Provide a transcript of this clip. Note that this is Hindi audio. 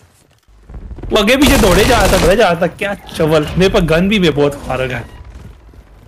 आगे पीछे दौड़े जा रहा था दौड़े जा रहा था क्या चवल मेरे पास गन भी बहुत फारग है